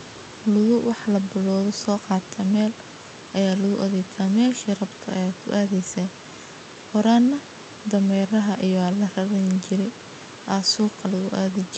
waxaa rabto kusameysaneysa aya suqa lagu adaya horana dameraha aya lagu adhi